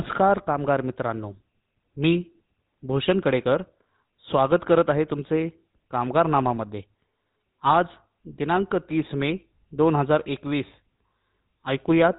नमस्कार कामगार मित्रांनो मी भूषण कडेकर स्वागत करत आहे तुमचे कामगार नामामध्ये आज दिनांक तीस मे दोन हजार एकवीस ऐकूयात